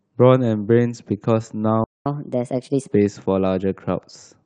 brawn and brains because now there's actually space for larger crowds